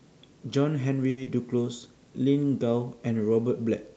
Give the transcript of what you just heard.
John Henry Duclos Lin Gao and Robert Black